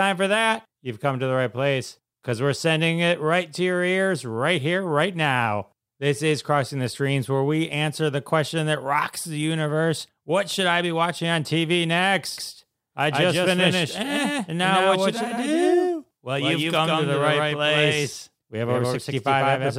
time for that, you've come to the right place because we're sending it right to your ears right here, right now. This is Crossing the Streams, where we answer the question that rocks the universe What should I be watching on TV next? I just finished, eh, and now what should I do? Well, you've come to the right place. We have over 65 episodes